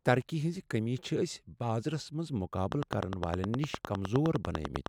ترقی ہنٛز کٔمی چھ ٲسی بازرس منٛز مقابلہٕ کرن والین نش کمزور بناوۍمٕتۍ۔